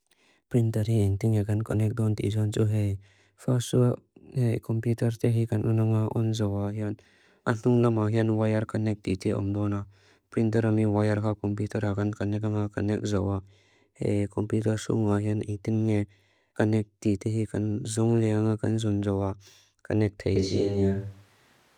Printar hi ng tine kan kanek doon tijan tsu hei. Fa sua komputer te hi kan unanga un jawa. Athung lamah iyan wire kanek titi omdona. Printar ami wire ka komputer hakan kanek anga kanek jawa. Hei komputer sua nga iyan ng tine kanek titi hi kan zung li anga kanek zung jawa. Kanek taichin iyan.